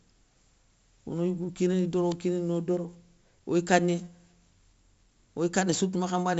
ono yigou kina ni doro o kinani no doro, oy kaniya, oy kana sourtou makhanbané,